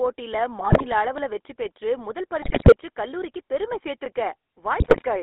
போட்டில மாநில அளவுல வெற்றி பெற்று முதல் பரிசை பெற்று கல்லூரிக்கு பெருமை சேர்த்துருக்கே... வாழ்த்துகள்.